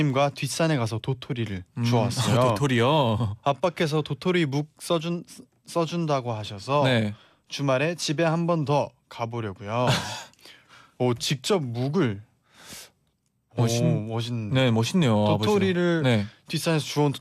뒷산에 가서 도토리를 음, 주웠어요. 아, 도토리요. 아빠께서 도토리 묵 써준 써준다고 하셔서 네. 주말에 집에 한 번 더 가보려고요. 오, 직접 묵을 멋있 멋있네. 네, 멋있네요. 도토리를 네. 뒷산에서 주운